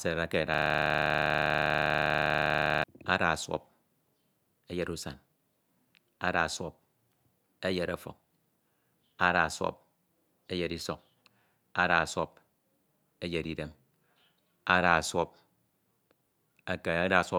se ekeme ada suọp eyed usan, ada eyed idem, ada suọp è ada suọp